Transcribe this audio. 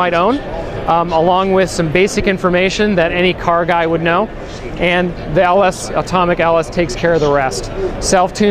might own, um, along with some basic information that any car guy would know. And the LS, Atomic LS, takes care of the rest. Self-tunes